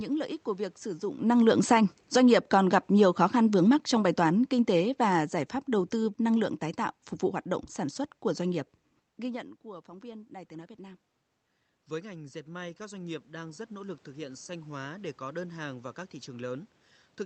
những lợi ích của việc sử dụng năng lượng xanh, doanh nghiệp còn gặp nhiều khó khăn vướng mắc trong bài toán kinh tế và giải pháp đầu tư năng lượng tái tạo phục vụ hoạt động sản xuất của doanh nghiệp. Ghi nhận của phóng viên Đài Tiếng Nói Việt Nam. Với ngành dệt may, các doanh nghiệp đang rất nỗ lực thực hiện xanh hóa để có đơn hàng vào các thị trường lớn. Thực